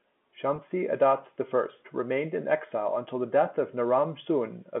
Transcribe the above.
Shamshi-Adad I remained in exile until the death of Naram-Suen of